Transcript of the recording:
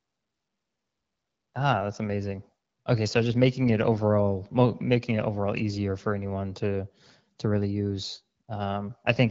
ah that's amazing Okay, so just making it overall, making it overall easier for anyone to to really use. Um, I think